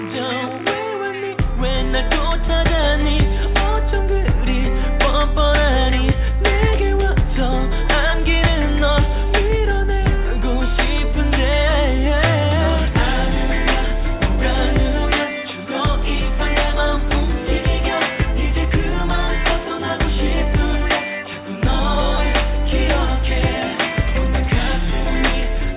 정